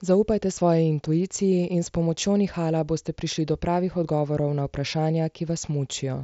Zaupajte svoji intuiciji in s pomočjo nihala boste prišli do pravih odgovorov na vprašanja, ki vas mučijo.